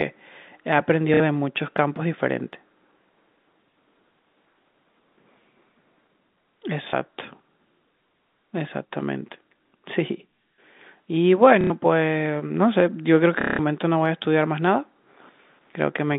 he aprendido de muchos campos diferentes. Exacto, exactamente. Sí. Y bueno, pues no sé, yo creo que momento no voy a estudiar más nada. Creo que me